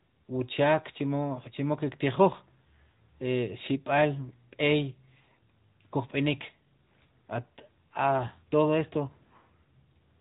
wu chaak chemo ki'ktijuuj e xib'al b'eey kuj b'inik a taq todo esto